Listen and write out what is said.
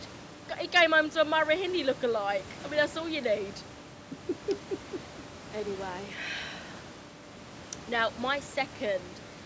it came home to a Myra Hindley lookalike. I mean, that's all you need. anyway. Now, my second,